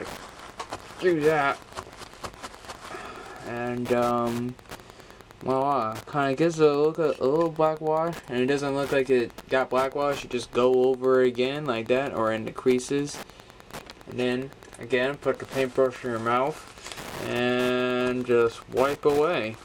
of do that and um, voila, uh, kind of gives it a look a little blackwash, and it doesn't look like it got blackwash. You just go over again like that, or in the creases, and then again put the paintbrush in your mouth and just wipe away